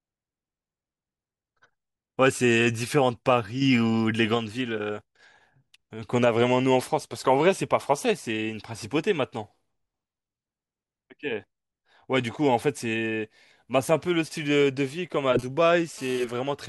ouais, c'est différent de Paris ou de les grandes villes euh, euh, qu'on a vraiment nous en France. Parce qu'en vrai, c'est pas français, c'est une principauté maintenant. Ok. Ouais, du coup, en fait, c'est bah, c'est un peu le style de, de vie comme à Dubaï. C'est vraiment très